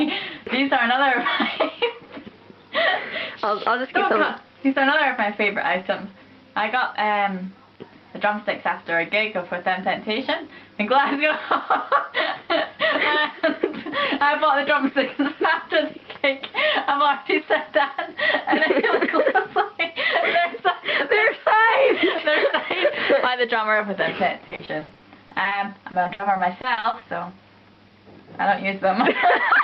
these are another of my... I'll, I'll just keep them. These are another of my favourite items. I got um, the drumsticks after a gig of Within Temptation in Glasgow. and I bought the drumsticks after the gig. I've already said that. And I was like, they're, si they're signed! They're signed by the drummer of Within Temptation. Um, I'm a drummer myself, so... I don't use them.